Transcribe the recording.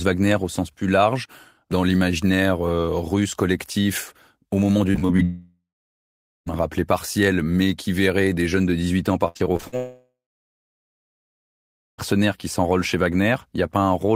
Wagner au sens plus large, dans l'imaginaire euh, russe collectif, au moment d'une mobilisation a rappelé partielle, mais qui verrait des jeunes de 18 ans partir au front, mercenaires qui s'enrôlent chez Wagner, il n'y a pas un rôle